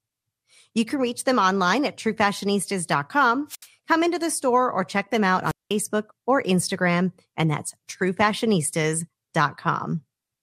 You can reach them online at truefashionistas.com Come into the store or check them out Facebook or Instagram, and that's truefashionistas.com.